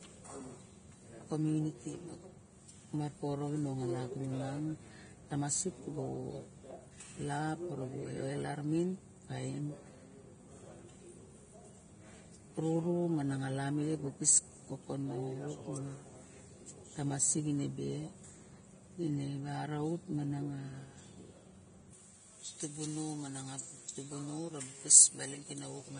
komunity moxo lagunon maiang ma tamasik bu lap ma vevel arixen main roro lamin dibu kis koto neng kala tamasik ine bu araut ba dibuno rabu kis baling kauk